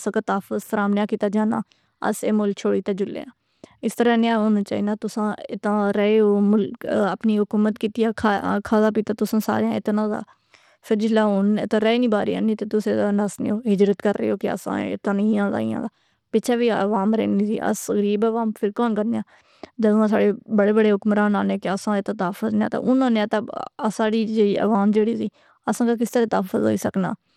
اساں کا تحافظ فراہم نیا کیتا جانا، اس اے ملک چھوڑی تے جلے آں، اس طرح نیاں ہونا چائیناں، تساں اتھاں رہے او، ملک اپنی حکومت کیتی آ، کھادا پیتا تساں ساریاں اتنا دا، پھر جسلہ ہون اتھے رہ نیں باری آنی تے تسے تاں نسنے او، ہجرت کر رہے ہو کہ اساں اے اتھاں ہیاں ہیاں دا، پیچھے وی عوام رہنی دی، اس غریب عوام نہ فر کون کرنیاں، جدوں اساڑے بڑے بڑے حکمران آنے کہ اساں اتھا تحفظ نیا تہ اناں نے اتھا اساڑی جیڑی عوام جڑی دی، اساں دا کس طرح تحفظ ہوئی سکناں؟